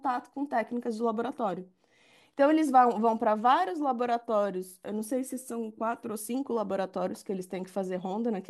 contato com técnicas de laboratório. Então, eles vão, vão para vários laboratórios, eu não sei se são quatro ou cinco laboratórios que eles têm que fazer ronda naquele